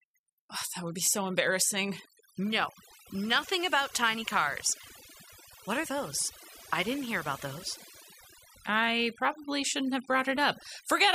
Oh, that would be so embarrassing. No, nothing about tiny cars. What are those? I didn't hear about those. I probably shouldn't have brought it up. Forget